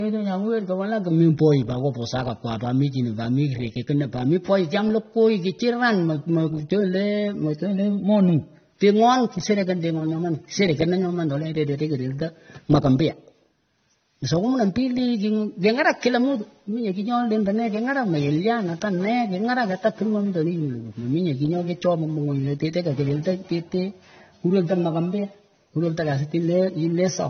tyo nyay mih werkah walak mih poyiy pat ngoh pusaa kakwah pa michinih pat mireteekenah pat mih poyiy kyam lekoy kichiran moh moh chonleh mon chonleh moning tengon kishirikan tengon nyoman sherekena nyoman tolenyeteh kereltah mwaka mpya mweswah kumi na mbili kin kingarak atah kingarak atoh kigh nyo mitoni yi mlewur meminyeh kigh nyokichop ambangunyineteh teteh kerelta teteh kureltah kigh nyokihchop ambangunyineteh teteh kureltah mwaka mpya kureltah kasin tinleh nyinle